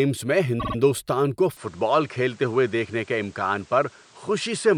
games میں ہندوستان کو football کھیلتے ہوئے دیکھنے کے امکان پر خوشی سے